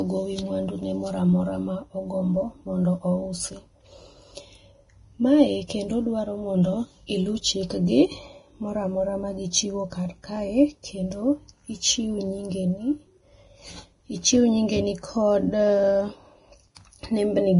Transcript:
gowi mwandune moro amora ma ogombo mondo ousi. Mae kendo dwaro mondo ilu chikgi mora amora magichiwo kar kae kendo ichiw nyingeni ichiw nyingeni kod nembni